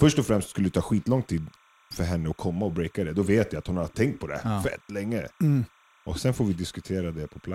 Först och främst skulle det ta skitlång tid för henne att komma och breaka det. Då vet jag att hon har tänkt på det ja. fett länge. Mm. Och sen får vi diskutera det på